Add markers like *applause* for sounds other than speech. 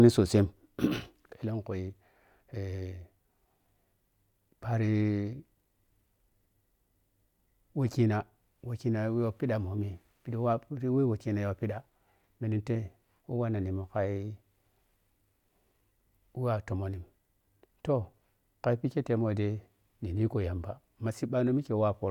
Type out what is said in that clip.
so sai *noise* ɛlenkui *hesitation* paroi wokhina, wokuna yo pida momi, pida wa, pidi wub wolikhina yo piɗa mininteh woh wannen nimun khai woh à tomon nim toh. Khayafikhe temoi ɗai n niko yamba ma cibba no mikhe wa foro